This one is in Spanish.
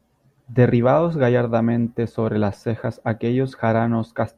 derribados gallardamente sobre las cejas aquellos jaranos